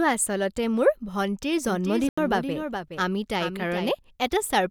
আচলতে মোৰ ভণ্টিৰ জন্মদিনৰ বাবে। আমি তাইৰ কাৰণে এটা